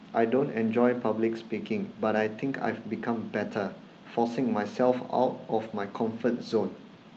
I don't enjoy public speaking but I think I've become better forcing myself out of my comfort zone